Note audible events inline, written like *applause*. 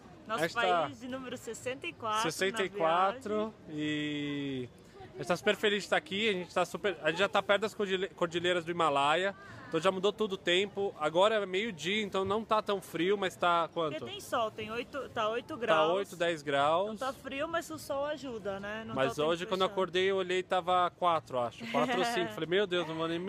Nosso Esta... Tá país de número 64. 64 e a gente está super feliz de estar aqui, a gente, tá super, a gente já está perto das cordilheiras do Himalaia, então já mudou todo o tempo. Agora é meio-dia, então não está tão frio, mas está quanto? Porque tem sol, tem 8, 8 tá tá graus. está 8, 10 graus. Não está frio, mas o sol ajuda, né? Não tá mas tá hoje, quando eu acordei, eu olhei tava 4, acho. 4 *laughs* ou 5. Falei, meu Deus, não vou nem